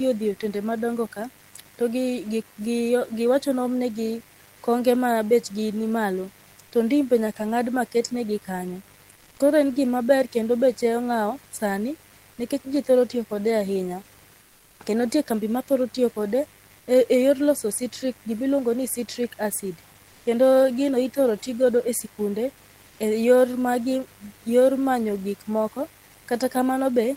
jii odhi otende madongo ka to gi gi giwacho ni oom negi konge ma bechgi nimalo to ndim be nyaka ng'ad ma ket negi kanyo. Koro en gima ber kendo beche ong'awo sani nikech jii thoro tiyo kode ahinya. Kendo ntie kambi ma thoro tiyo kode e yor loso citric gimiluongo ni citric acid .Kendo gino ithor tii godo e sikunde e yor manyo gik moko. Kata kamano be